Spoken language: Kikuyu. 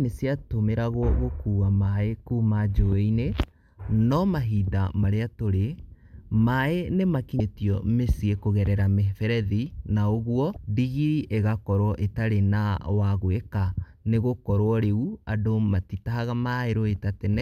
nĩciatũmĩragwo gũkua maĩ kuma njũĩ-inĩ, no mahinda marĩa tũrĩ, maĩ nĩmakinyĩtio mĩciĩ kũgerera mĩberethi ,na ũguo ndigiri ĩgakorwo ĩtarĩ na wa gwĩka, nĩgũkorwo rĩu andũ matitahaga maĩ rũĩ ta tene,